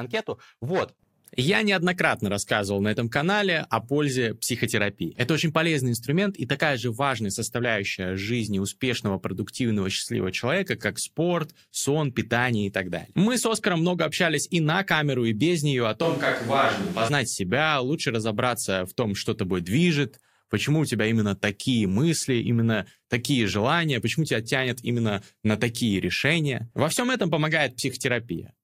анкету. Вот, я неоднократно рассказывал на этом канале о пользе психотерапии. Это очень полезный инструмент и такая же важная составляющая жизни успешного, продуктивного, счастливого человека, как спорт, сон, питание и так далее. Мы с Оскаром много общались и на камеру, и без нее о том, как важно познать себя, лучше разобраться в том, что тобой движет, почему у тебя именно такие мысли, именно такие желания, почему тебя тянет именно на такие решения. Во всем этом помогает психотерапия.